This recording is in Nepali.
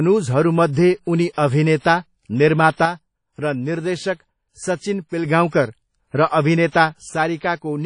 अनुजहरूमध्ये उनी अभिनेता, निर्माता र निर्देशक सचिन पिल्गाउँकर र अभिनेता सारिकाको